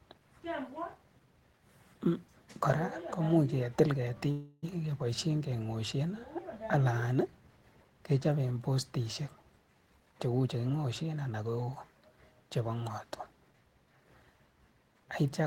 koraa kimuche ketil ketik keboishen kengoshen alan ii kechoben postisyek cheuu chekingoshen ana kouu che ngotwa aitya